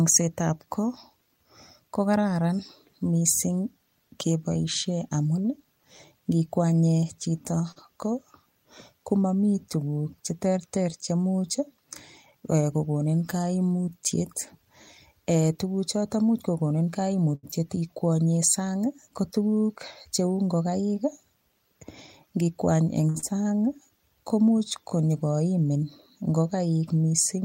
Kwong'set ab ko koraran mising keboishee amun ngikwanye chito ko komamii tukuk cheterter chemuch kokonin kaimutyet tukuchoto much kokonin kaimutyet ikwonyee sang ko tukuk cheu ngokaik ngikwanye eng sang komuch konyikoimin ngokaik mising